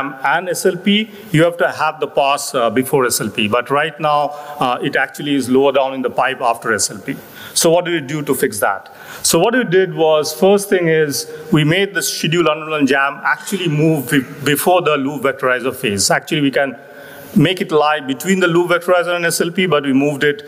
and SLP, you have to have the pass uh, before SLP. But right now, uh, it actually is lower down in the pipe after SLP. So what do you do to fix that? So what we did was, first thing is, we made the schedule unroll jam actually move before the loop vectorizer phase. Actually, we can make it lie between the loop vectorizer and SLP, but we moved it